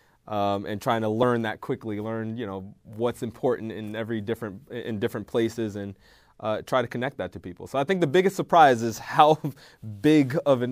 Um, and trying to learn that quickly, learn you know what's important in every different in different places, and uh, try to connect that to people. So I think the biggest surprise is how big of an